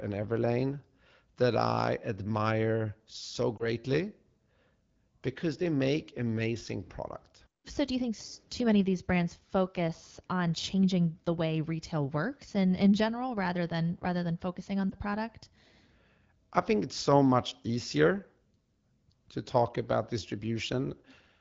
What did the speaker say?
and Everlane that I admire so greatly because they make amazing product. So, do you think too many of these brands focus on changing the way retail works and in general, rather than rather than focusing on the product? I think it's so much easier to talk about distribution,